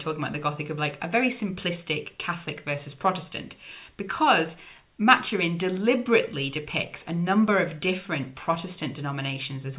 talking about the Gothic of like a very simplistic Catholic versus Protestant, because Maturin deliberately depicts a number of different Protestant denominations as